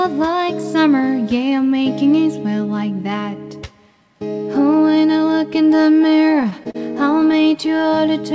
like summer, yeah, I'm making it smell like that Oh, when I look in the mirror, I'll make you order